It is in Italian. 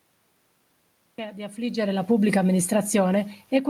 rischia di affliggere la Pubblica Amministrazione è quello